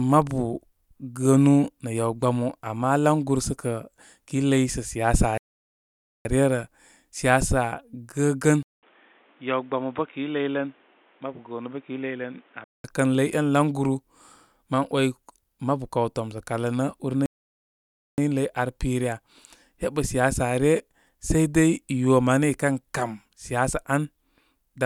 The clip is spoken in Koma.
mabu gəənu nə yaw gbamu, aina laŋguru sə kə kay ləysə siyasa re rə. Siyasa gəgən yawgbamu bə kəy ləylən. Mabu gəənu bə kəy ləy lən. Ama akən ləy en laŋguru mən ‘way mabu kaw təmsə kalə nə úr nə in ləy ar pirəya? Heɓə siyasa ryə saidai ywo mane ikən kam siyasa an